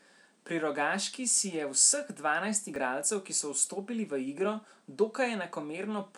Pri Rogaški si je vseh dvanajst igralcev, ki so vstopili v igro, dokaj enakomerno